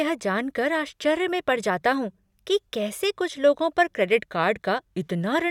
यह जान कर आश्चर्य में पड़ जाता हूँ कि कैसे कुछ लोगों पर क्रेडिट कार्ड का इतना ऋण